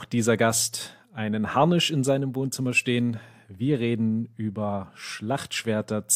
dieser Gast einen Harnisch in seinem Wohnzimmer stehen. Wir reden über Schlachtschwerter,